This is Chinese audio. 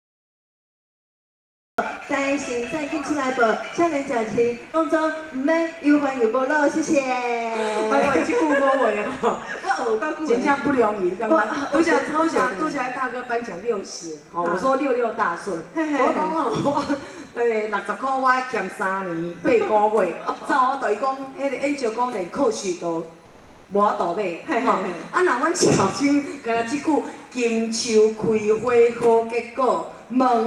单身正经出来抱，下面掌声，龙总，你免又欢又快乐，谢谢。哎呦，去句好话我哦，顾工不容易，刚刚。我想，我想，我想来大哥颁奖六十，吼，我说六六大顺。我讲哦，诶，六十块我减三年八个月。走，我伊讲，那个 Angel 工人多。无啊，倒买，吼。啊，那阮小青，佮即句“金秋开花好结果，门